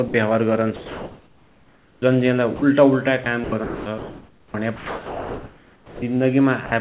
व्याहार गरुन्छ, जन्जेलै उल्टा उल्टाइ काम गरुन्छ, भुण्यापाछा जीन्दगीमा